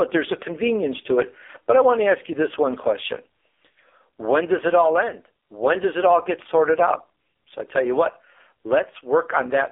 but there's a convenience to it. But I want to ask you this one question. When does it all end? When does it all get sorted out? So I tell you what, let's work on that